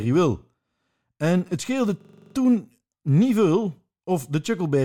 wil. En het scheelde toen niet veel of de Chuckleberry